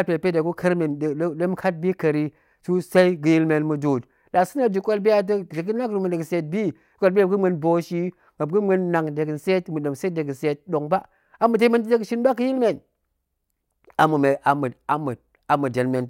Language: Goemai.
pe ga̱pe ta gu ƙa̱er men, ɗe ma̱kat bika̱er yi susei ga̱yil men mudu'ut, nɗa sa̱na̱ muop la da̱ kwal gurum la muan dega̱ tseet bi, muop kwal muop yi muop ga̱mven bauchi muop ga̱ muen nnang dega̱n tseet ma̱ɗem tseet dega̱ tset ɗong amma̱ den men ta̱ dega̱ shin ɓak ga̱yil men ama̱ den men